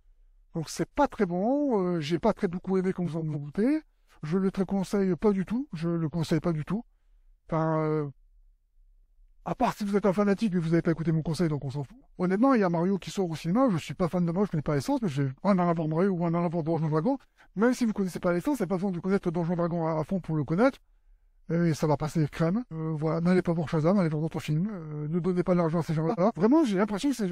Donc c'est pas très bon, euh, j'ai pas très beaucoup aimé comme vous vous en doutez. Je le très conseille pas du tout, je le conseille pas du tout. Enfin, euh, à part si vous êtes un fanatique et vous n'avez pas écouté mon conseil, donc on s'en fout. Honnêtement, il y a Mario qui sort au cinéma, je suis pas fan de Mario, je connais pas l'essence, mais j'ai un à Mario ou un à Donjon Dragon. Même si vous connaissez pas l'essence, c'est pas besoin de connaître Donjon Dragon à fond pour le connaître. Euh, et ça va passer crème. Euh, voilà, n'allez pas voir Shazam, allez voir d'autres films. Euh, ne donnez pas de l'argent à ces gens-là. Vraiment, j'ai l'impression que ces